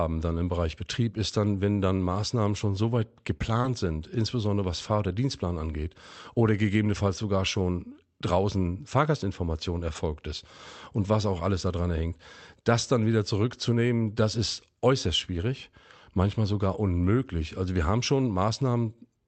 haben dann im Bereich Betrieb, ist dann, wenn dann Maßnahmen schon so weit geplant sind, insbesondere was Fahr- oder Dienstplan angeht, oder gegebenenfalls sogar schon draußen Fahrgastinformation erfolgt ist und was auch alles daran hängt. Das dann wieder zurückzunehmen, das ist äußerst schwierig, manchmal sogar unmöglich. Also wir haben schon Maßnahmen